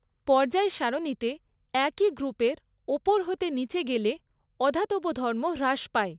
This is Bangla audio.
পর্যায় সারণিতে একই গ্ৰুপের ওপর হতে নিচে গেলে অধাতব ধর্ম হ্রাস পায়।